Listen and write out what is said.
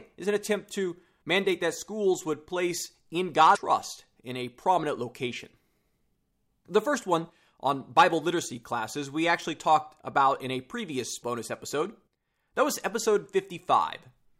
is an attempt to mandate that schools would place In God Trust in a prominent location. The first one on Bible literacy classes we actually talked about in a previous bonus episode. That was episode 55.